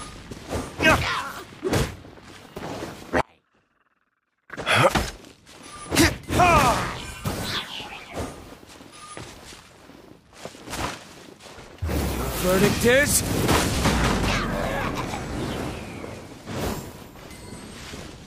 verdict is...